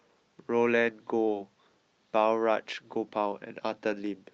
Roland Goh Balraj Gopal and Arthur Lim